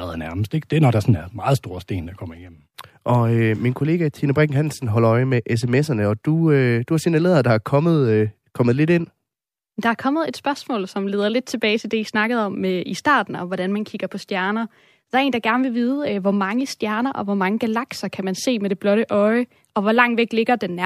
nærmest. Ikke? Det er, når der sådan er meget store sten, der kommer igennem. Og øh, min kollega Tine Brink Hansen holder øje med sms'erne, og du, øh, du har signaleret, at der er kommet, øh, kommet lidt ind. Der er kommet et spørgsmål, som leder lidt tilbage til det, I snakkede om øh, i starten, og hvordan man kigger på stjerner. Der er en, der gerne vil vide, øh, hvor mange stjerner og hvor mange galakser kan man se med det blotte øje, og hvor langt væk ligger den